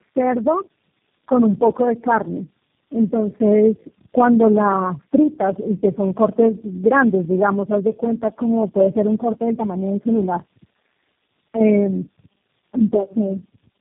cerdo con un poco de carne. Entonces, cuando la fritas, y que son cortes grandes, digamos, haz de cuenta como puede ser un corte del tamaño de un celular. em, entonces,